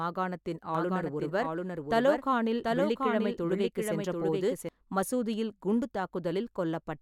மாகாணத்தின் ஆளுநர் ஒருவர் தலோகானில் வெள்ளிக்கிழமை தொழுகைக்கு சென்றபோது மசூதியில் குண்டுத் தாக்குதலில் கொல்லப்பட்டார்.